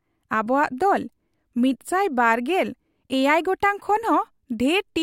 ᱾ ᱟᱵᱚᱣᱟᱜ ᱫᱚᱞ ᱑᱒᱗ ᱜᱚᱴᱟᱝ ᱠᱷᱚᱱ ᱦᱚᱸ ᱰᱷᱮᱨ